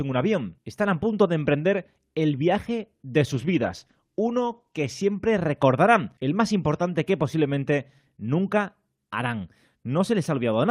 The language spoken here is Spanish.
en un avión, están a punto de emprender el viaje de sus vidas, uno que siempre recordarán, el más importante que posiblemente nunca harán. No se les ha olvidado